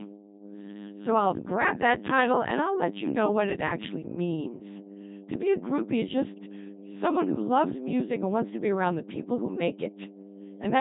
So I'll grab that title and I'll let you know what it actually means. To be a groupie is just someone who loves music and wants to be around the people who make it. And